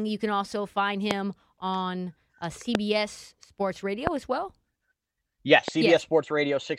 You can also find him on uh, CBS Sports Radio as well. Yes, CBS yes. Sports Radio, 6